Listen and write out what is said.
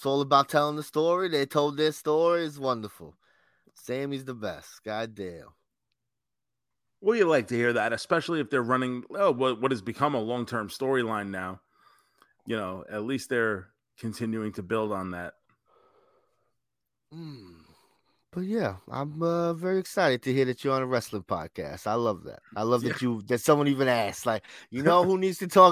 all about telling the story. They told their story. It's wonderful. Sammy's the best. God damn. Well, you like to hear that, especially if they're running oh, what, what has become a long term storyline now. You know, at least they're continuing to build on that. Mm. But yeah, I'm uh, very excited to hear that you're on a wrestling podcast. I love that. I love yeah. that you that someone even asked, like, you know, who needs to talk